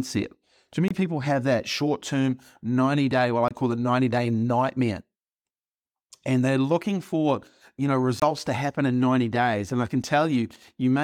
Too many people have that short term 90 day, what I call the 90 day nightmare. And they're looking for you know results to happen in 90 days and i can tell you you may